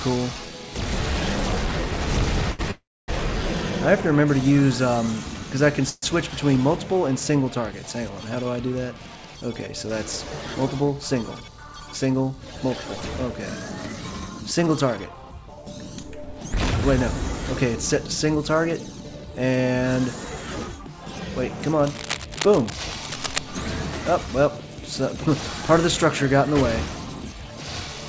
cool. I have to remember to use, because um, I can switch between multiple and single targets. Hang on, how do I do that? Okay, so that's multiple, single. Single, multiple. Okay. Single target. Wait, no. Okay, it's set to single target. And... Wait, come on. Boom. Oh, well. So, part of the structure got in the way.